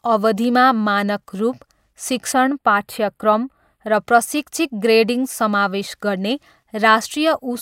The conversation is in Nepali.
अवधिमा, मानक रूप, शिक्षण पाठ्यक्रम, र प्रशिक्षक ग्रेडिङ समावेश गर्ने राष्ट्रिय